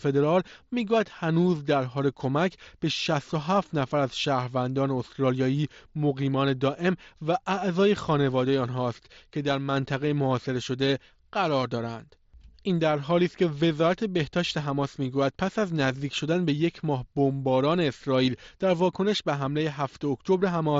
فدرال میگوید هنوز در حال کمک به 67 نفر از شهروندان استرالیایی مقیمان دائم و اعضای خانواده آنهاست که در منطقه محاصره شده قرار دارند. این در حالی است که وزارت بهداشت حماس میگوید پس از نزدیک شدن به یک ماه بمباران اسرائیل در واکنش به حمله 7 اکتبر حماس